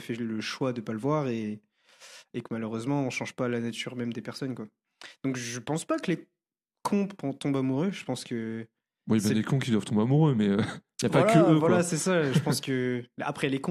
fait le choix de pas le voir et, et que malheureusement, on change pas la nature même des personnes, quoi. Donc je pense pas que les cons tombent amoureux, je pense que. Bon, il y a des cons qui doivent tomber amoureux, mais. Il a pas que eux. Voilà, c'est ça. Je pense que. Après, les cons